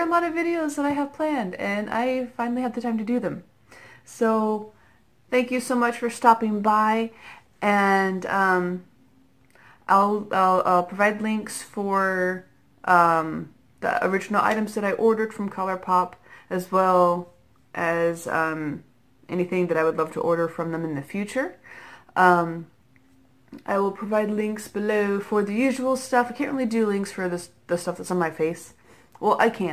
are a lot of videos that I have planned and I finally have the time to do them. So thank you so much for stopping by and um, I'll, I'll, I'll, provide links for um, the original items that I ordered from ColourPop as well as um, anything that I would love to order from them in the future. Um, I will provide links below for the usual stuff. I can't really do links for this the stuff that's on my face. Well, I can.